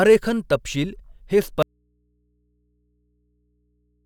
आरेखन तपशील हे स्पर्धात्मक